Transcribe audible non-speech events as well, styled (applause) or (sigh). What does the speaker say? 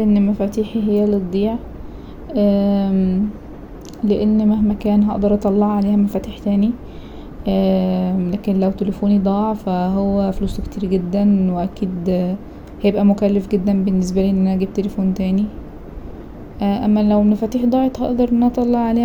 ان مفاتيحي هي اللي تضيع (hesitation) لأن مهما كان هقدر اطلع عليها مفاتيح تاني (hesitation) لكن لو تليفوني ضاع فا هو فلوسه كتير جدا واكيد هيبقى مكلف جدا بالنسبالي ان انا اجيب تليفون تاني اما لو المفاتيح ضاعت هقدر ان انا اطلع عليها